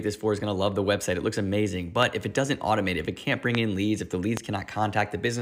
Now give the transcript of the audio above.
this for is gonna love the website. It looks amazing, but if it doesn't automate, if it can't bring in leads, if the leads cannot contact the business